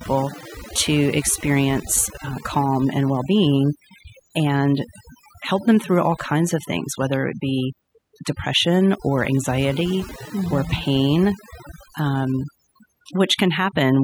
people to experience uh, calm and well being and help them through all kinds of things, whether it be depression or anxiety mm-hmm. or pain. Um, which can happen